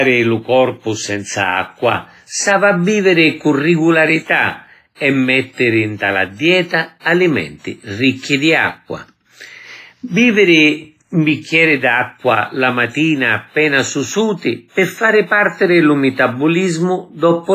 lu corpu senza acqua s’avi a biviri acqua cu rigularità e mettiri nta la dieta alimenti ricchi di acqua. Biviri ‘n bicchieri d’acqua la matina appena susuti pi fari partiri lu mitabulismu doppu